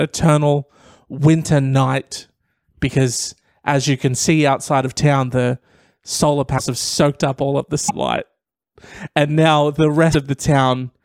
eternal winter night because, as you can see outside of town, the solar panels have soaked up all of the sunlight. And now the rest of the town